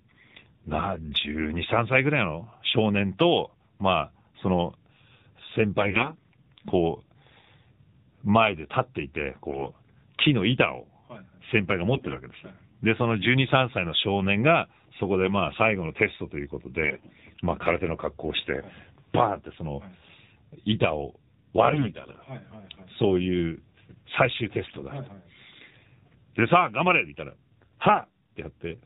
な1213歳ぐらいの少年とまあその先輩がこう前で立っていてこう木の板を先輩が持ってるわけです。でその123歳の少年がそこでまあ最後のテストということで、まあ、空手の格好をしてバーンってその板を割るみたいなそういう最終テストがあると。でさあ頑張れみたいな「はっ!」ってやって